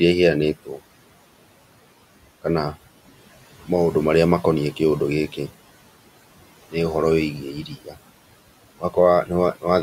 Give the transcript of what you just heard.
iria iheanĩtwo, kana maũndũ marĩa makoniĩ kĩũndũ gĩkĩ, nĩ ũhoro wĩgiĩ iria. Ũgakora nĩwathiaga